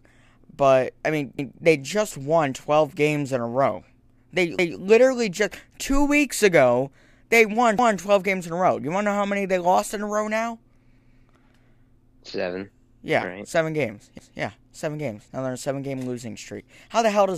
But, I mean, they just won 12 games in a row. They literally just, two weeks ago, they won 12 games in a row. You want to know how many they lost in a row now? Seven. Yeah, right? seven games. Yeah, seven games. Now they're on a seven-game losing streak. How the hell does